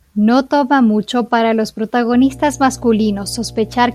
No toma mucho para los protagonistas masculinos sospechar que